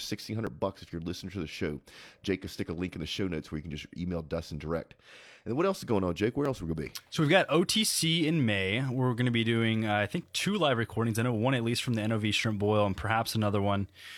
sixteen hundred bucks if you're listening to the show. Jake will stick a link in the show notes where you can just email Dustin direct. And what else is going on, Jake? Where else are we gonna be? So we've got OTC in May. We're gonna be doing uh, I think two live recordings. I know one at least from the NOV Shrimp Boil and perhaps another one.